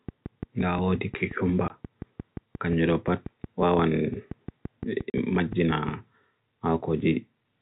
nda o di kikomba kanjropad wawan magina aw koji